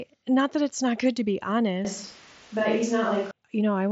not that it's not good to be honest, but he's not like, you know, I want